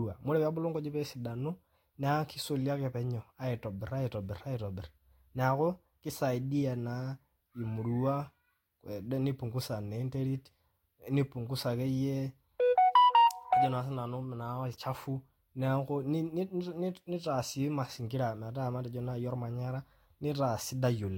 ore peedulu nkujit peesidanu naa kesuli ake peinyoo aitobirr aitobirr, neaku keisaidia naa murua duo neipungusa naa enterit, neipungusa ake iye ajo sii nanu olchafu naaku neitaa sii mazingira metaa matejo naii olmanyara neitaa sidai oleng.